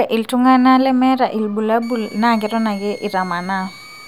iltunganaa lemetaa ilbulabul na keton ake itamanaa.